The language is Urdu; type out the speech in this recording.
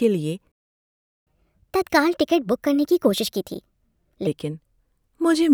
کے لیے تتکال ٹکٹ بک کرنے کی کوشش کی تھی لیکن مجھے